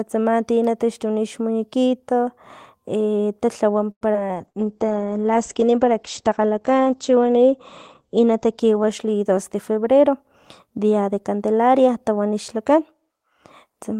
tsama ti taxtuni xmuñequito i talhawa para talaskini para xtakgalakan para chiwani i nata kiwa xli dos de febrero, dia de candelaria tawani xlakan